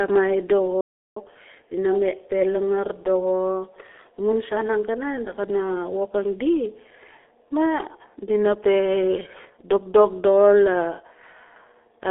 tamai doxo dina peh langar doxo amun saas arkanan kan wokang di ma di na peh doctor